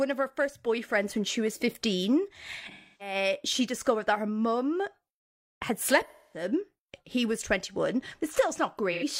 one of her first boyfriends when she was 15, uh, she discovered that her mum had slept him he was 21 but still it's not great